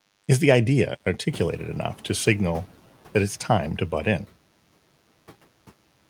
Is the idea articulated enough to signal that it's time to butt in?